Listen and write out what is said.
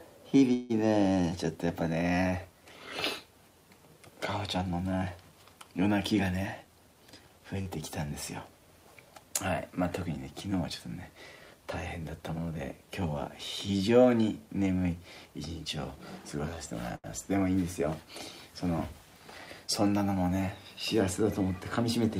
日々ねちょっとやっぱねかおちゃんのね夜泣きがね増えてきたんですよはいまあ特にね昨日はちょっとね大変だったもので今日は非常に眠い一日を過ごさせてもらいますでもいいんですよそのそんなのもね幸せだと思って噛みしめて